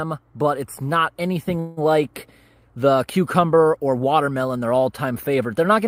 them, but it's not anything like the cucumber or watermelon, their all-time favorite. They're not going